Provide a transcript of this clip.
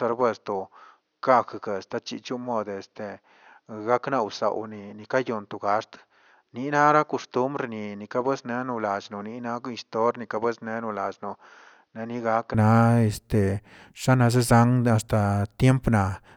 sarbues to kat guez tachi yomode´este gaknaw sauni ka yoon to gaxt ninara koxtombr ni ka buena nolallono ni nani stor nika esnero lall'no nani gakna te shananizan ta tiempna